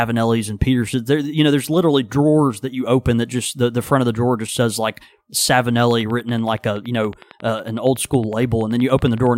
Savinelli's and Peterson. There, you know, there's literally drawers that you open that just the, the front of the drawer just says like Savinelli written in like a you know uh, an old school label, and then you open the door and